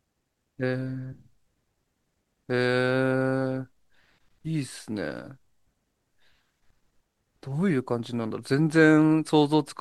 えー、えー、いいっすね。どういう感じなんだろう。全然想像つ